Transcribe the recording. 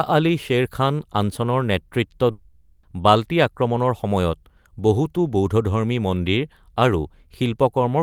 আলী শ্বেৰ খান আঞ্চনৰ নেতৃত্বত হোৱা বাল্টি আক্ৰমণৰ সময়ত বহুতো বৌদ্ধধৰ্মী মন্দিৰ আৰু শিল্পকৰ্মৰ